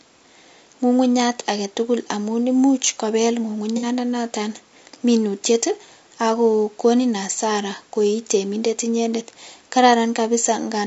ng'ung'unyat aketukul amun imuch kobel ng'ung'unyanda noton minutiet ak kokonin asara ko itemindet inyendet, kararan kabisaa